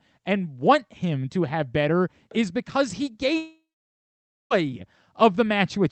and want him to have better is because he gave joy of the match with